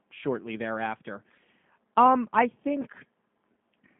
shortly thereafter. Um, I think